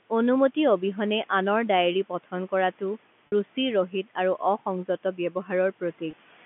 অনুমতি অবিহনে আনৰ ডায়েৰী পঠন কৰাটো ৰুচি ৰহিত আৰু অসংযত ব্যৱহাৰৰ প্ৰতিক